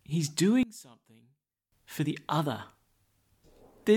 He's doing something for the other.